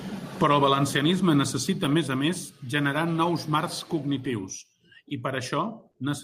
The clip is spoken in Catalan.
Però el valencianisme necessita a més a més generar nous marcs cognitius, i per això